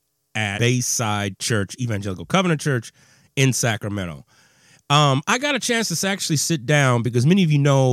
at Bayside Church Evangelical Covenant Church in Sacramento. Um, I got a chance to actually sit down because many of you know,